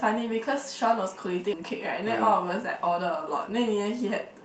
funny because Shawn was collating mooncake [right] then all of us like order a lot then in the end he had